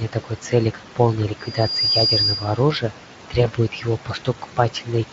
такой цели, как полная ликвидация ядерного оружия, требует его поступательной